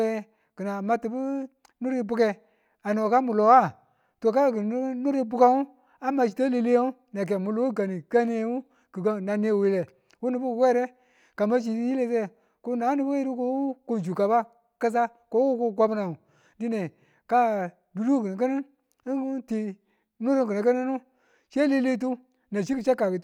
kina matibu niri buke ano ka mulowa? to kan ngu kina yo niru kangngu ama chita lele ngu nake a mulongi kenekenewu wu nibu ki were kamu ma chi tiyiliye nibu kayidu ko sugaban kasa kowu ko goma ko dura kini kinin duti niru kini kinindu nan chi ki chaukaketu,